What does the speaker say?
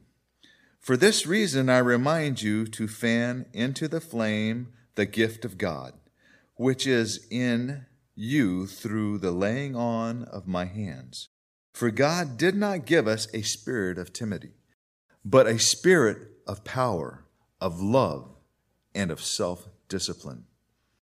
For this reason, I remind you to fan into the flame the gift of God, which is in you through the laying on of my hands. For God did not give us a spirit of timidity, but a spirit of power, of love, and of self discipline.